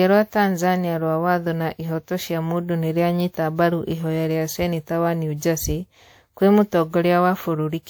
rwa Tanzania rwa watho na ihoto cia mũndũ nĩ rĩanyita mbaru ihoya rĩa cenĩta wa New Jersey, kwĩ mũtongoria wa bũrũri